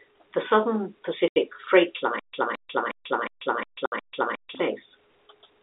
The Southern Pacific freight line place.